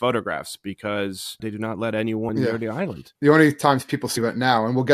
photographs because they do not let anyone yeah. near the island. The only times people see that now, and we'll get